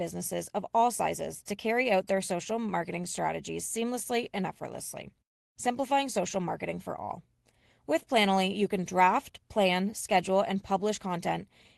businesses of all sizes to carry out their social marketing strategies seamlessly and effortlessly, simplifying social marketing for all. With Planoly, you can draft, plan, schedule, and publish content,